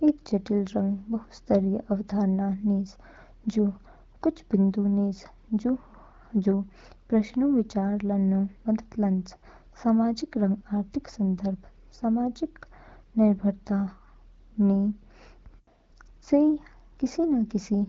इद जटिलि रंग बहुस्तरीय अवधारणा निज। जू कुछ बिंदु निज जू हजु प्रश्नऊ विचार लानो मदद लान्च। सामाजिक रंग आर्थिक संदर्भ। सामाजिक निर्भरता नी चेई किसी न किसी